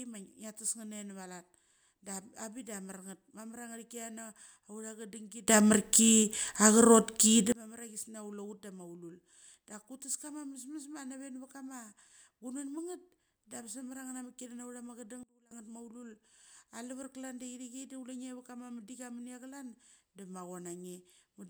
ma ngia tes chedengi da marki, acha rot ki di mamar chi chisnas chulo chut da maulul. Dak utes kama mesmes nge ma kama gunang ma ngat da ngebes mamar chia nge na michina na autha chedeng de chule nget maulul. Alever klan da ithik chai de kule va kamu medik amania klan da macho nga nge mudu